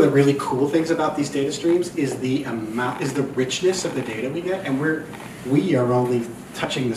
the really cool things about these data streams is the amount is the richness of the data we get and we're we are only touching the